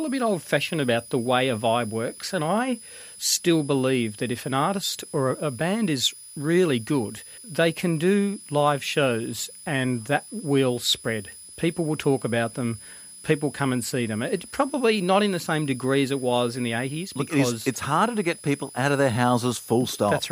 a bit old fashioned about the way a vibe works, and I still believe that if an artist or a band is really good, they can do live shows and that will spread. People will talk about them. People come and see them. It's probably not in the same degree as it was in the 80s because. Look, it's, it's harder to get people out of their houses, full stop. That's